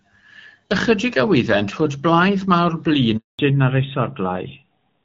Ychydig a wyddent fod blaidd mawr blin dynn ar eu sodlau.